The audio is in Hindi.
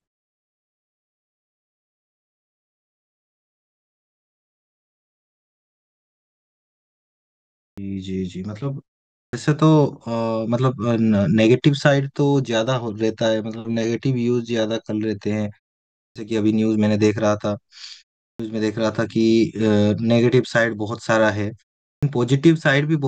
जी जी जी मतलब वैसे तो अ, मतलब नेगेटिव साइड तो ज्यादा हो रहता है मतलब नेगेटिव यूज ज्यादा कर लेते हैं जैसे कि अभी न्यूज मैंने देख रहा था न्यूज में देख रहा था कि नेगेटिव साइड बहुत सारा है पॉजिटिव साइड भी